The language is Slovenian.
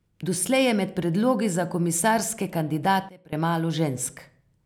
Doslej je med predlogi za komisarske kandidate premalo žensk.